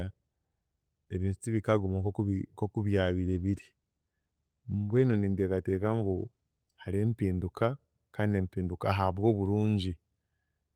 ebintu tibikaaguma nk'oku biri nk'oku byabiire biri, mbwenu ninteekateeka ngu hariho empiduka kandi empinduka ahabw'oburungi,